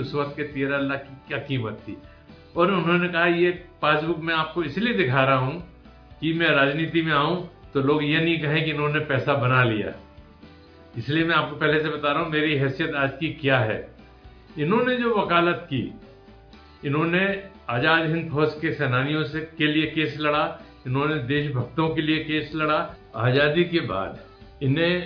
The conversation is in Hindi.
उस वक्त के तेरह लाख की क्या कीमत थी और उन्होंने कहा ये पासबुक मैं आपको इसलिए दिखा रहा हूं कि मैं राजनीति में आऊं तो लोग ये नहीं कहें कि इन्होंने पैसा बना लिया इसलिए मैं आपको पहले से बता रहा हूँ मेरी हैसियत आज की क्या है इन्होंने जो वकालत की इन्होंने आजाद हिंद फौज के सेनानियों से के लिए केस लड़ा इन्होंने देशभक्तों के लिए केस लड़ा आजादी के बाद इन्हें